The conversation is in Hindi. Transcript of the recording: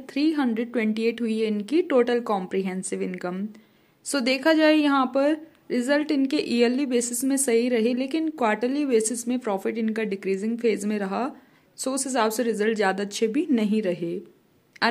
328 हुई है इनकी टोटल कॉम्प्रिहेंसिव इनकम सो देखा जाए यहाँ पर रिजल्ट इनके ईयरली बेसिस में सही रहे लेकिन क्वार्टरली बेसिस में प्रॉफिट इनका डिक्रीजिंग फेज में रहा सो so, उस हिसाब से रिजल्ट ज़्यादा अच्छे भी नहीं रहे